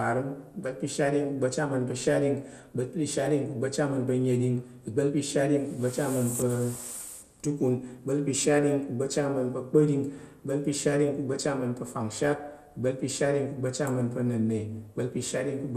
parəm. ìgba̱l pa̱ ìshatɗing ka̱ ugba̱pchi ama̱n pa̱ shatɗing. ìgba̱l pa̱ ìshatɗing ka̱ ugba̱pchi ama̱n pa̱ nəɗing. ìgba̱l pa̱ ìshatɗing ka̱ ugba̱pchi ama̱n pa̱ tukun ìgba̱l pa̱ ìshatɗing ka̱ ugba̱pchi ama̱n pa̱ kpa̱ɗing. ìgba̱l pa̱ ìshatɗing ka̱ ugba̱pchi ama̱n pa̱ fangshat. ìgba̱l pa̱ ìshatɗing ka̱ ugba̱pchi ama̱n pa̱ na̱nne. ìgba̱l pa̱ ìshatɗing ka̱